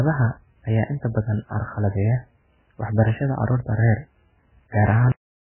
ayaa inta badan carqaladeeya waxbarashada carruurta rer , gaar ahaan